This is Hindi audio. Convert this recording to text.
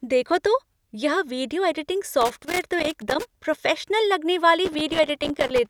देखो तो! यह वीडियो एडिटिंग सॉफ़्टवेयर तो एकदम प्रोफेशनल लगने वाली वीडियो एडिटिंग कर लेता